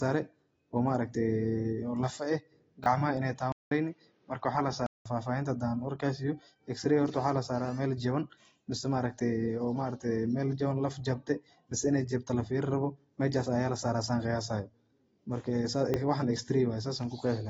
lasaree, o maaraktee oo lafaa exx, gamaxa jawan inay umaleyni, marka waxa lasaraa x fafafahinta xadhan war kasiyo, xtray waxa lasaraa, mel jawan mise maaraktaee mise maaraktee, mel jawan laf jabte, mise inay jabtee lafirinirawo, meshas ayan lasaraa san qiyasay, marka waxan xtray wayee sas aya kugexii